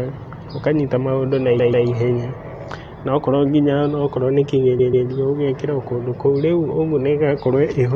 mũkanyita maũndũ na ihenya nokorwo nginya nĩ kĩgerio ũgekĩra kũndũ kũu rĩu ĩgakorwo